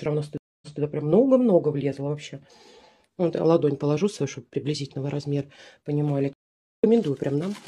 Вчера у нас туда прям много-много влезло вообще. Вот, ладонь положу свою, чтобы приблизительного размер понимали. Так рекомендую прям нам